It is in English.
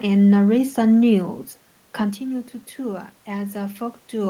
and Nerissa Nields, continue to tour as a folk duo.